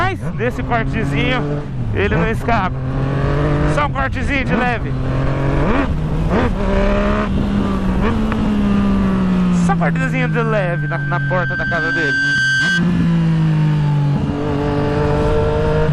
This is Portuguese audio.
mas nesse cortezinho ele não escapa. Só um cortezinho de leve. Só um cortezinho de leve na, na porta da casa dele.